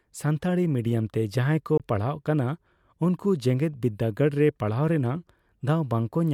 ᱥᱟᱱᱛᱟᱲᱤ ᱢᱤᱰᱤᱭᱟᱢᱛᱮ ᱡᱟᱦᱟᱸᱭ ᱠᱚ ᱯᱟᱲᱦᱟᱜ ᱠᱟᱱᱟ ᱩᱱᱠᱩ ᱡᱮᱜᱮᱛ ᱵᱤᱫᱽᱫᱟᱹᱜᱟᱲᱨᱮ ᱯᱟᱲᱦᱟᱣ ᱨᱮᱱᱟᱜ ᱫᱟᱣ ᱵᱟᱠᱚ